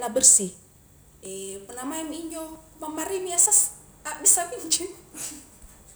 bersih, punna maingmi injo kupamari mi asass, a bissa pinjeng.